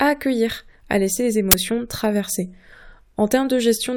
accueillir, à laisser les émotions traverser. En termes de gestion